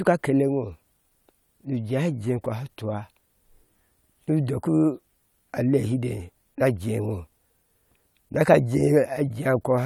tuk a kelɛŋo ni ujea jéé enko sha tua nu dok a lehide na jéé ŋo neka jea jea enkɔ